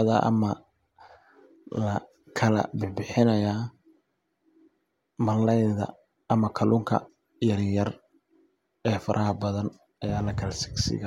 ama kala bixinaya malalayga yaryar ama kalunka ee faraha badan aya lakala sigsigaya.